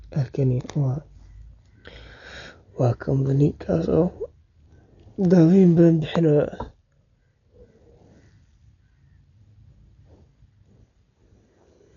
SACCO-yadu waa ururo dhaqaale oo wadaag ah oo ay dadku iska kaashadaan si ay u horumariyaan noloshooda dhaqaale, iyagoo wada jir ah u kaydsada lacagaha una siiya xubin kasta amaah ku saleysan kalsoonida iyo danta guud, taasoo ka